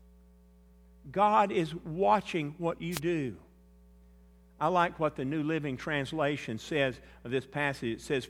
God is watching what you do. I like what the New Living Translation says of this passage. It says,